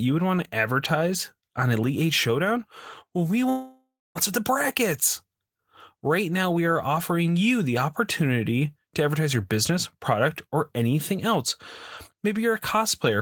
you would want to advertise on Elite Eight Showdown? Well, we want sponsor the brackets. Right now, we are offering you the opportunity to advertise your business, product, or anything else. Maybe you're a cosplayer,